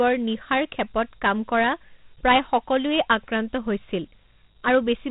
নিশাৰ খেপত কাম কৰা প্ৰায় সকলোৱেই আক্ৰান্ত হৈছিল আৰু